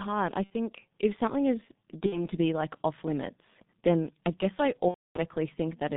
hard. I think if something is deemed to be like off limits, then I guess I automatically think that